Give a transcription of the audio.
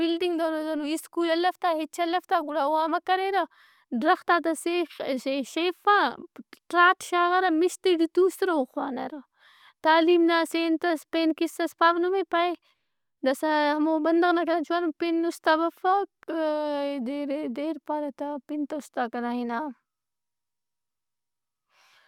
بلڈنگ دہنو دہنو سکول الّوتا۔ ہچ الوتا۔ گڑا او امہ کریرہ۔ درختاتاسیخ- شیف آ ٹاٹ شاغارہ مشت ئے ٹی تُوسرہ او خوانارہ۔ تعلیم نا اسہ انت ئس پین قصہس پاو نمے۔ پائہہ داسا ہمو بندغ نا کنے جوانو پن اُست آ بفک۔ دیر اے دیر پارہ تہ پن تہ اُست آن کنا ہِنا۔